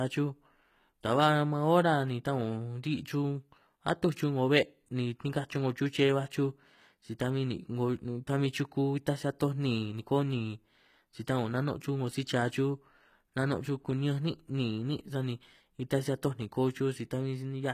chuj, ta ba maan ora ni taùn ri' chuj atûj chuj 'ngo be' ni nikaj chuj 'ngo chuche baj chuj, si ta bin nìn' 'ngo ta bin chuku nitaj si atoj niìn nìko niìn si taùn nano' chuj 'ngo si cha chuj, nano' chuj kuni'ñanj nîn' niìn nîn' sani nitaj si atoj nìko chuj si ta bin si ni'hiaj